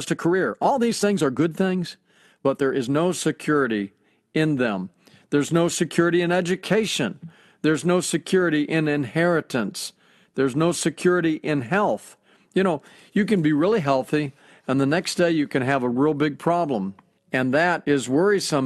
a career. All these things are good things, but there is no security in them. There's no security in education. There's no security in inheritance. There's no security in health. You know, you can be really healthy, and the next day you can have a real big problem. And that is worrisome,